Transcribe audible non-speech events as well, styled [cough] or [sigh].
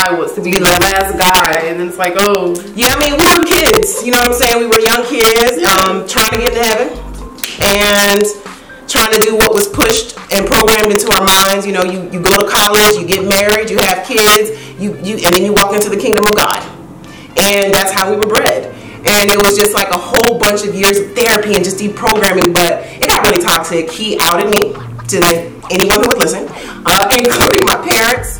wants to be, be the left, last guy? Right. And then it's like, oh. Yeah, I mean, we were kids. You know what I'm saying? We were young kids yeah. um, trying to get to heaven and trying to do what was pushed and programmed into our minds. You know, you, you go to college, you get married, you have kids, you, you, and then you walk into the kingdom of God. And that's how we were bred. And it was just like a whole bunch of years of therapy and just deprogramming, but it got really toxic. He outed me to the, anyone who would listen, uh, [laughs] including my parents,